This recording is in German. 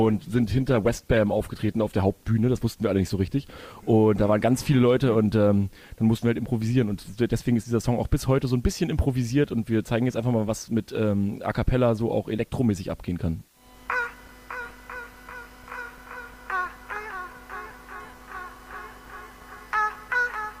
sind hinter Westbam aufgetreten auf der Hauptbühne. Das wussten wir alle nicht so richtig. Und da waren ganz viele Leute und ähm, dann mussten wir halt improvisieren. Und deswegen ist dieser Song auch bis heute so ein bisschen improvisiert und wir zeigen jetzt einfach mal, was mit ähm, A Cappella so auch elektromäßig abgehen kann.